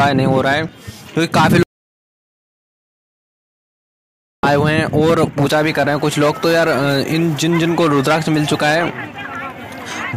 रहा है नहीं हो रहा है क्योंकि काफ़ी लोग आए हुए हैं और पूजा भी कर रहे हैं कुछ लोग तो यार इन जिन जिनको रुद्राक्ष मिल चुका है